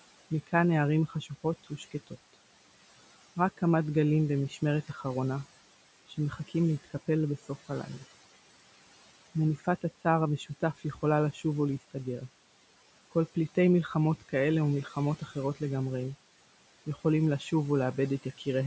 מכאן הערים חשוכות ושקטות. רק כמה דגלים במשמרת אחרונה, שמחכים להתקפל בסוף הלילה. מניפת הצער המשותף יכולה לשוב ולהיסגר. כל פליטי מלחמות כאלה ומלחמות אחרות לגמרי, יכולים לשוב ולאבד את יקיריהם